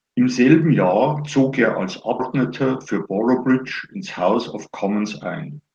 Im selben Jahr zog er als Abgeordneter für Boroughbridge ins House of Commons ein.